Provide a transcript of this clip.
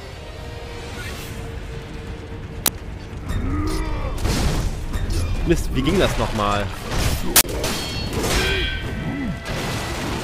Mist, wie ging das nochmal?